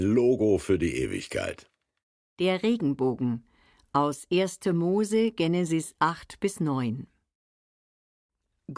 Logo für die Ewigkeit. Der Regenbogen aus 1. Mose Genesis 8 bis 9.